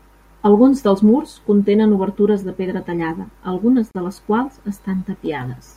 Alguns dels murs contenen obertures de pedra tallada, algunes de les quals estan tapiades.